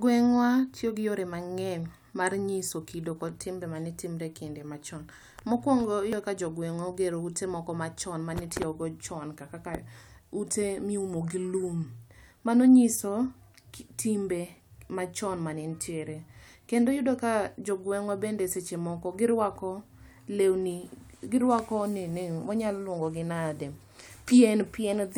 Jogweng'wa tio gi yore mang'eny mar ng'iso kido kod timbe mane timre e kinde machon. Mokwongo, iyudo ka jogweng'wa ogero ute moko machon manitiogo chon kaka ute miumo gi lum. Mano nyiso ki timbe machon manentier. Kendo iyudo ka jogweng'wa bende seche moko girwako lewni girwako nini wanyalo luongogi nade pien pien